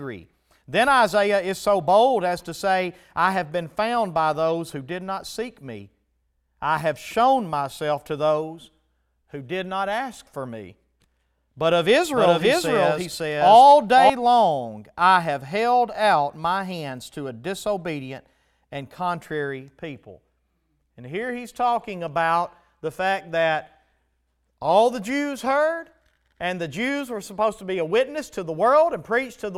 Then Isaiah is so bold as to say, I have been found by those who did not seek me. I have shown myself to those who did not ask for me. But of Israel, he says, all day long I have held out my hands to a disobedient and contrary people. And here he's talking about the fact that all the Jews heard, and the Jews were supposed to be a witness to the world and preach to the